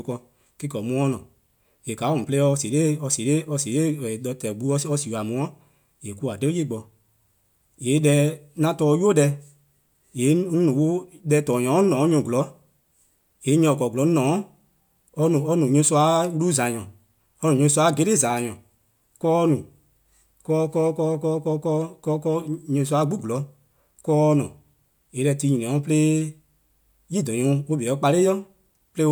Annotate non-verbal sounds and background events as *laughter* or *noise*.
:bluhba ken eh-: :korn 'di or :ne, :yee' :ka or mu-a 'de or *hesitation* *hesitation* sie-dih nyor-deh :torne'-gbu-' :yee' mo-: :a 'dhu 'yli bo, :yee' deh 'an torne-dih-a 'nynuu: deh, :yee' on no nyor+ deh :torne' nyor :dee 'on :ne 'o nyor+ 'zorn, :yee' nyor :or-a 'zorn 'on :ne-a' *hesitation* nyorsoa-a wlu-bla-nyor, or no nyorsoa' geli'-za-nyor:, 'ka or no, *hesitation* 'de nyorsoa-' 'gbu 'zorn 'de or :ne, :yee' deh ti 'nyni 'o 'de nyor+-klaba' 'kpa 'o kpala' 'i 'de